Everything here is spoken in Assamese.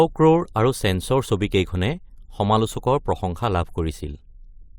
ক্ৰ’ৰ আৰু চেঞ্চৰ ছবিকেইখনে সমালোচকৰ প্ৰশংসা লাভ কৰিছিল।